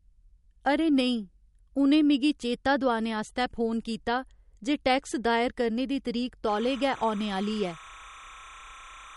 अरे नेईं! उ'नें मिगी चेता दुआने आस्तै फोन कीता जे टैक्स दायर करने दी तरीक तौले गै औने आह्‌ली ऐ।